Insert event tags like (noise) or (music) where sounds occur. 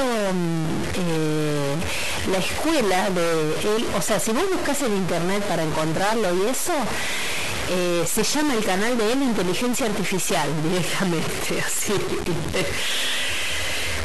mm, eh, la escuela de él, o sea, si vos buscas en internet para encontrarlo y eso, eh, se llama el canal de él Inteligencia Artificial directamente, (laughs) así, ¿viste?